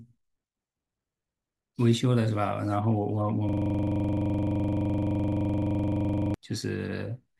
维修的是吧？然后我我我就是